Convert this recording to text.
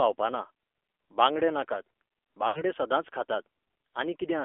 पावपाना. बांगडे नाकात. बांगडे सदांच खातात. आानी कितें